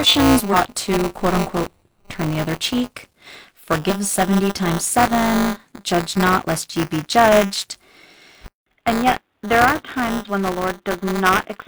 Christians, we're taught to quote unquote turn the other cheek, forgive 70 times 7, judge not lest ye be judged. And yet, there are times when the Lord does not